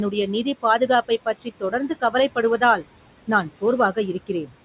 என்னுடைய நிதிப் பாதுகாப்பைப் பற்றி தொடர்ந்து கவலைப்படுவதால் நான் சோர்வாக இருக்கிறேன்.